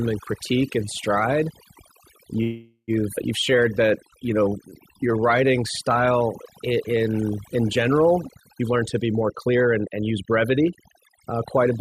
and critique in stride. You've you've shared that you know your writing style in in general. You've learned to be more clear and and use brevity uh, quite a